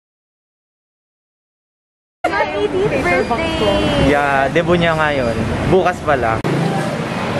It's my 80th birthday. Yeah, debo niya ngayon. Bukas pala.